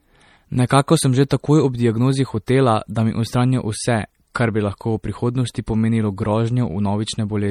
Nekako sem že takoj ob diagnozi hotela, da mi odstranijo vse, kar bi lahko v prihodnosti pomenilo grožnjo vnovične